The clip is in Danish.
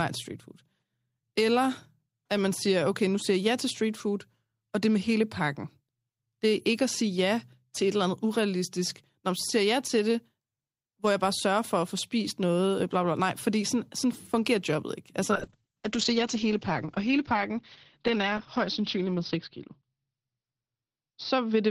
nej til street food. Eller at man siger, okay, nu siger jeg ja til street food, og det med hele pakken. Det er ikke at sige ja til et eller andet urealistisk. Når man siger ja til det, hvor jeg bare sørger for at få spist noget, øh, bla bla. Nej, fordi sådan, sådan fungerer jobbet ikke. Altså, at du siger ja til hele pakken. Og hele pakken, den er højst sandsynlig med 6 kilo. Så vil det